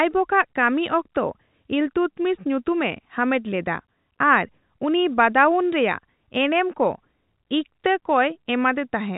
ᱟᱭᱵᱚᱠ ᱟᱜ ᱠᱟᱹᱢᱤ ᱚᱠᱛᱚ ᱤᱞᱛᱩᱫᱢᱤᱥ ᱧᱩᱛᱩᱢ ᱮ ᱦᱟᱢᱮᱴ ᱞᱮᱫᱟ ᱟᱨ ᱩᱱᱤ ᱵᱟᱫᱟᱩᱱ ᱨᱮᱭᱟᱜ ᱮᱱᱮᱢ ᱠᱚ ᱤᱠᱛᱟ ᱠᱚᱭ ᱮᱢᱟᱫᱮ ᱛᱟᱸᱦᱮᱫᱟ ᱾